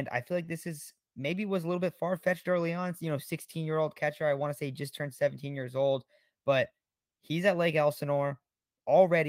I feel like this is maybe was a little bit far fetched early on. You know, 16 year old catcher. I want to say just turned 17 years old, but he's at Lake Elsinore already